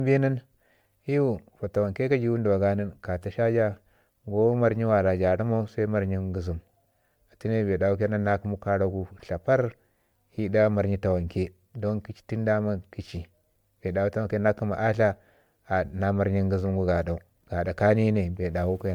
bi nin i yu fatawanke ka ju i wunduwa ga ni nin ka tasa ja ko marnyi wara ja ramau se miya ngizim. Shi ne bee dawu ke nan na kəmu karak gu tlaparr i ɗa marnyi tawanke don kə ci tun da man kə ci bee dawu ke nan na kəma udlah na miya ngizim gu gaɗau gaɗa ka ni ne bee dawu ke